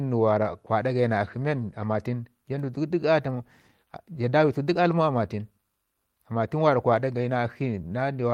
ne wara kwa aɗa gayi na akshi men amatin, jandu tuku duk a ləmau nin amatin, amatin mi kwaɗa gayi na akshi na ndawa